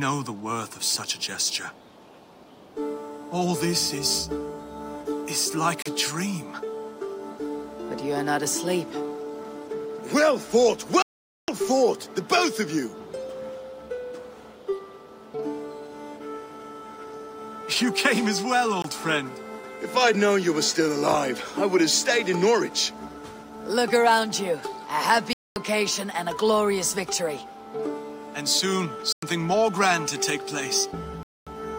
know the worth of such a gesture. All this is... is like a dream. But you are not asleep. Well fought, well fought, the both of you! You came as well, old friend. If I'd known you were still alive, I would have stayed in Norwich. Look around you. A happy occasion and a glorious victory. And soon, something more grand to take place.